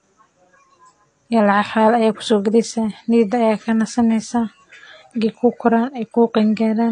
lacaag xaal aya kusogaleysaa, niyada aya ka nasaneysaa; ege ku karan o ku qeen garan